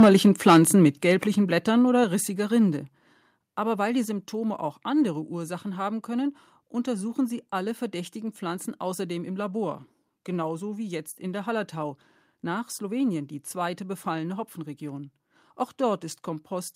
kümmerlichen Pflanzen mit gelblichen Blättern oder rissiger Rinde. Aber weil die Symptome auch andere Ursachen haben können, untersuchen sie alle verdächtigen Pflanzen außerdem im Labor. Genauso wie jetzt in der Hallertau, nach Slowenien die zweite befallene Hopfenregion. Auch dort ist Kompost